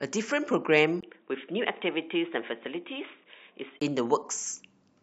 a different programme with new activities and facilities is in the works